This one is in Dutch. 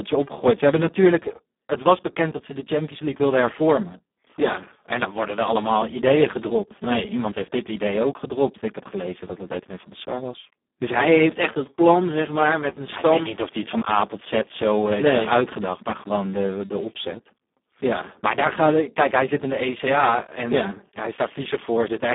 opgegooid. Ze hebben natuurlijk, het was bekend dat ze de Champions League wilden hervormen. Ja. En dan worden er allemaal ideeën gedropt. Nee, iemand heeft dit idee ook gedropt. Ik heb gelezen dat het Edwin van de Sar was. Dus hij heeft echt het plan, zeg maar, met een stand. ik weet niet of hij het van A tot Z zo eh, heeft uitgedacht, maar gewoon de, de opzet. Ja. Maar daar gaat... De, kijk, hij zit in de ECA en hij is daar vicevoorzitter.